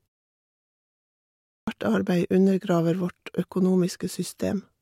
Svart arbeid undergraver vårt økonomiske system.